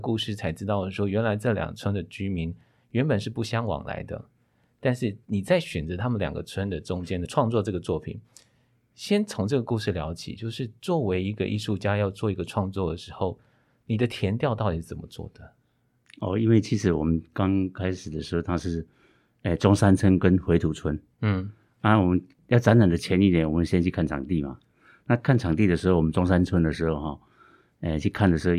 故事才知道，说原来这两村的居民原本是不相往来的，但是你在选择他们两个村的中间的创作这个作品，先从这个故事聊起，就是作为一个艺术家要做一个创作的时候，你的填调到底是怎么做的？哦，因为其实我们刚开始的时候，他是，诶，中山村跟回土村，嗯，啊，我们要展览的前一年，我们先去看场地嘛。那看场地的时候，我们中山村的时候哈，诶，去看的时候